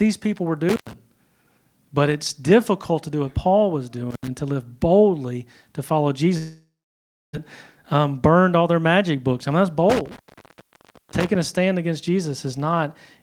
these people were doing. But it's difficult to do what Paul was doing and to live boldly to follow Jesus that um, burned all their magic books. I mean, that's bold. a stand against Jesus is not